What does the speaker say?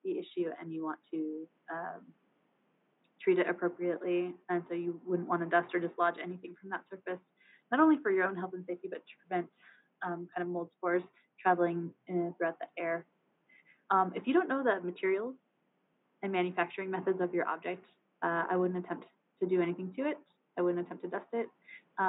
safety issue and you want to um, treat it appropriately. And so you wouldn't want to dust or dislodge anything from that surface not only for your own health and safety, but to prevent um, kind of mold spores traveling in, eh, throughout the air. Um, if you don't know the materials and manufacturing methods of your object, uh, I wouldn't attempt to do anything to it. I wouldn't attempt to dust it.